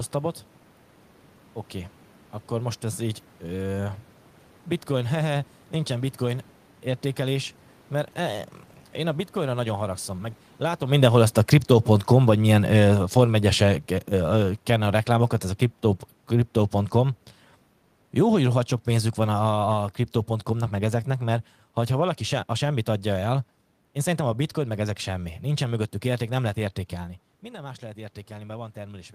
tabot. Oké, okay. akkor most ez így ö, bitcoin, hehe, nincsen bitcoin értékelés, mert e, én a bitcoinra nagyon haragszom, meg látom mindenhol ezt a crypto.com, vagy milyen ö, form a reklámokat, ez a crypto, crypto.com. Jó, hogy rohadt sok pénzük van a, a crypto.com-nak, meg ezeknek, mert ha valaki se, a semmit adja el, én szerintem a bitcoin meg ezek semmi. Nincsen mögöttük érték, nem lehet értékelni. Minden más lehet értékelni, mert van termelés mögötte.